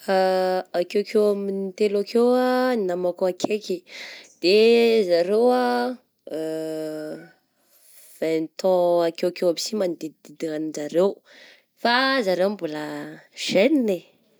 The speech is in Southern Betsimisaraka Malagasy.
Akeokeo amin'ny telo akeo ah namako akaiky, de zareo vingt ans akeokeo aby sy manodididigna anjareo, fa zareo mbola jeune eh,